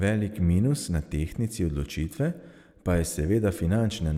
Velik minus na tehtnici odločitve pa je seveda finančne